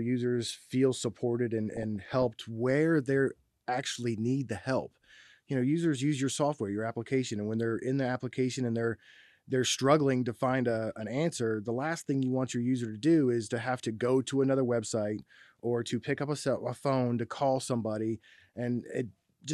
users feel supported and, and helped where they actually need the help. You know, users use your software, your application, and when they're in the application and they're they're struggling to find a, an answer, the last thing you want your user to do is to have to go to another website or to pick up a, cell, a phone to call somebody, and it